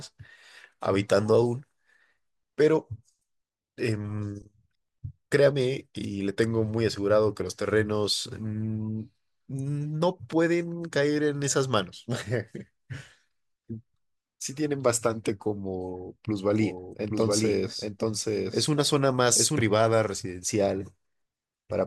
habitando aún, pero em, créame y le tengo muy asegurado que los terrenos mm, no pueden caer en esas manos. sí tienen bastante como plusvalía. Entonces, es una zona más privada, residencial, para